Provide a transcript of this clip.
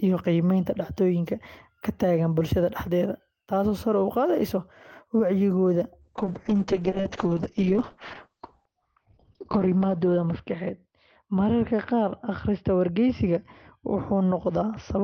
iyo qiimeynta dhacdooyinka ka taagan bulshada dhexdeeda, taasoo sare u qaadaysa wacyigooda, kobcinta garaadkooda, iyo korriimadooda maskaxeed; mararka qaar, akhriska wargeyska wuxuu noqdaa sabab